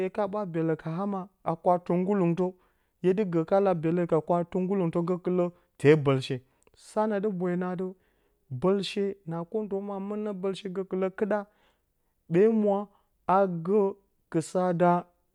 hye, kaa, ɓaa byelə ka a mos a kwa tɨ nggu lɨngtə, hye dɨ gə kala byelu ka kwa-tɨnggutɨntə, gəkɨlə te bəlshe, sa na dɨ boyo na ade bəlshe na kwondə ma mɨnə bəlshe gəkɨlə kɨɗa ɓe mwa a gə kɨsa da